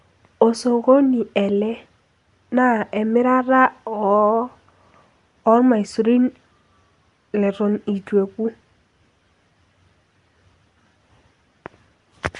osokoni ele, naa emirata oo irmaisurini leton itu eku.